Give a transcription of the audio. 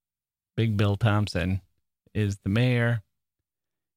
Big Bill Thompson is the mayor.